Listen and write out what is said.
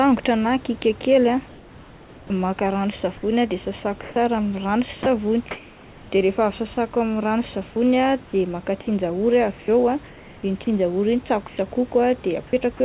rangotra na kika kely ah ,maka rano sy savony ah de sasako tsara amin'ny rano sy savony de rehefa avy sasako amin'ny rano sy savony ah, de maka tsinjahory aho avy eo ah de iny tsinjahory iny tsakotsakoko de apetrako